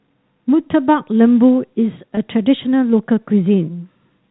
Murtabak Lembu is a traditional local cuisine